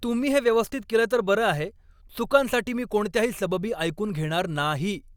तुम्ही हे व्यवस्थित केलं तर बरं आहे. चुकांसाठी मी कोणत्याही सबबी ऐकून घेणार नाही.